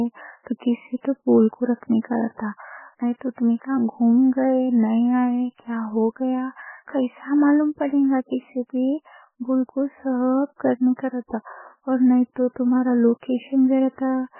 تو کسی کو بول کے رکھنے کا رہتا، نہیں تو تم کہاں گھوم گئے، نہیں آئے، کیا ہو گیا، کیسا معلوم پڑے گا۔ کسی بھی بول کو سب کرنے کا رہتا، اور نہیں تو تمہارا لوکیشن جاتا،